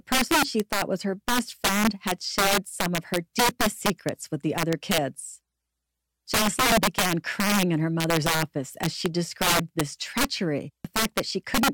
person she thought was her best friend had shared some of her deepest secrets with the other kids. Jocelyn began crying in her mother's office as she described this treachery fact that she couldn't